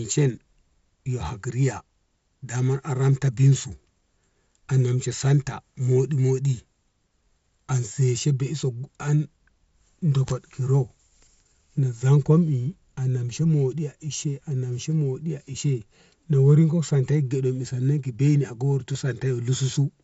chen yu hak riya daman a remto bin su a nemshe santa moɗi moɗi anse shi be i so an dokkod ki ro na zankomi a namshi modi a ɗishe a namshi modi a ishe na worinko santa gyadem ni sannan ki beini a gortu santa yyo lususu